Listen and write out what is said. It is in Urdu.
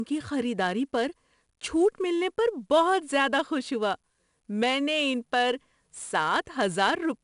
کی خریداری پر چھوٹ ملنے پر بہت زیادہ خوش ہوا۔ میں نے ان پر سات ہزار روپے